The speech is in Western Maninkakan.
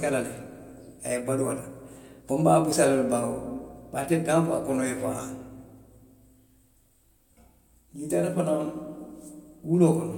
la le, a ye baluu a la, fo n be a busa la le baŋ ate danko a konoo ye faa. Niŋ i taata fanaŋ wuloo kono,